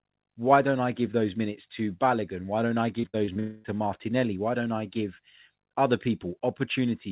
Why don't I give those minutes to Balogun? Why don't I give those minutes to Martinelli? Why don't I give other people opportunities